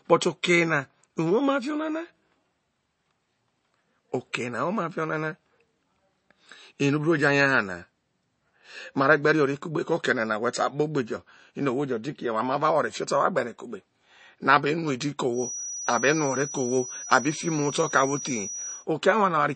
bu te oke yena o wo ma vi ona na oke ye na owoma vi ona na enu bro ja ye ha na. mare gbe re ore ku gbe ko eko nana we ta kpo ogbe jo ino owho jọ dikihe nọ wa ma va wo ore fio oto nọ wa gbe re kugbe na be niwa udi kọ owo a be nua ore ke owo a fi imu ho oto ke awho thihi oke awa na oware